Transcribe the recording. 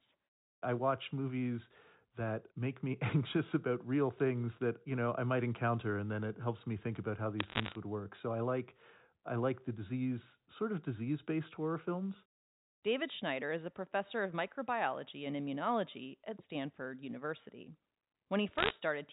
I watch movies that make me anxious about real things that, you know, I might encounter and then it helps me think about how these things would work. So I like I like the disease sort of disease-based horror films. David Schneider is a professor of microbiology and immunology at Stanford University. When he first started